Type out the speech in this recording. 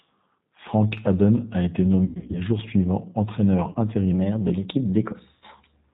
Frank Hadden a été nommé les jours suivants entraîneur intérimaire de l'équipe d'Écosse.